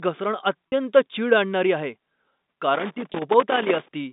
घसरण अत्यंत चीड आणणारी आहे, कारण ती थोपवता आली असती.